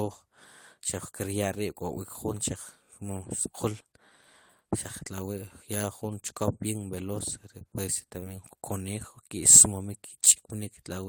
chooj xaq ker yaarib' kok'wik jun mum squl xatawi' ya jun chkop veloz puede ser tabien jun conejo ki' sumimik ki' ch'ikpnik tawi'